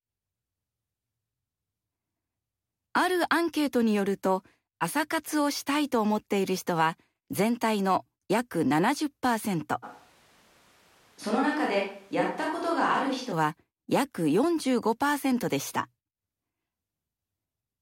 あるアンケートによると、朝活をしたいと思っている人は、全体の約70%。その中で、やったことがある人は、約45%でした。